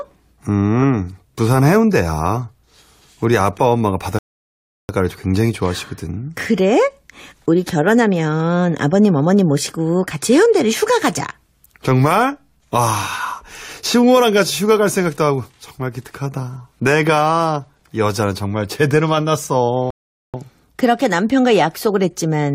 음, 부산 해운대야. 우리 아빠 엄마가 바닷가를 굉장히 좋아하시거든. 그래? 우리 결혼하면 아버님 어머님 모시고 같이 해운대를 휴가 가자. 정말? 와시부모랑 같이 휴가 갈 생각도 하고 정말 기특하다. 내가 여자는 정말 제대로 만났어. 그렇게 남편과 약속을 했지만